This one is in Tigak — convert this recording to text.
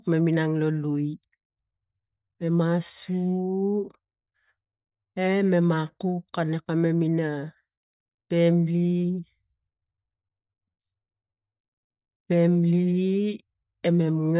mem mo inang lo lui mem mas sui e mem ma kuk kane kamam ina pamili emem